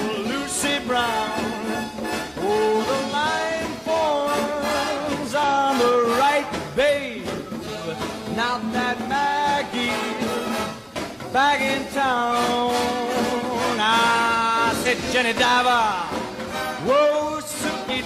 Lucy Brown. Oh, the line forms on the right, babe. Now that Mackie back in town. I said, Jenny Diver, whoa, Sukey